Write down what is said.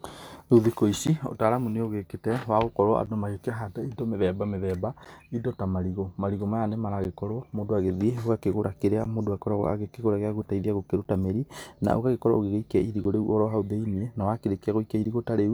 Rĩu thikũ ici ũtaaramu nĩ ũgĩũkĩte wa gũkorwo andũ magĩkĩhanda indo mĩthemba mĩthemba indo ta marigũ. Marigũ maya nĩ maragĩkorwo mũndũ agĩthiĩ ũgakĩgũra kĩrĩa mũndũ agĩkoragwo akĩgũra gĩa gũteithi gũkĩruta mĩri. Na ũgakorwo ũgĩgĩikia irigũ rĩu hau thĩinĩ, na wakĩrĩkia gũikia irigũ tarĩu